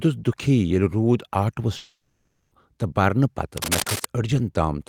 دُكھی ییٚلہ روٗد آٹوہس تہٕ برنہٕ یِتھ مےٚ كٔھٕژ اڈِجین تام